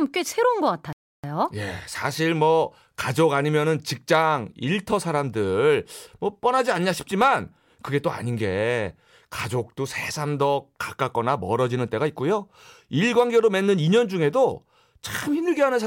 꽤 새로운 것 같아요. 예, 사실 뭐 가족 아니면은 직장, 일터 사람들 뭐 뻔하지 않냐 싶지만 그게 또 아닌 게 가족도 새삼 더 가깝거나 멀어지는 때가 있고요. 일관계로 맺는 인연 중에도 참 힘들게 하는